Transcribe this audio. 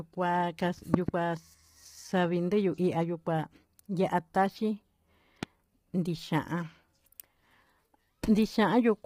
kuaka yuu kuá, xa'a vindeyu yayuu kuá ya'á tachí ndixhán ndixhian nuu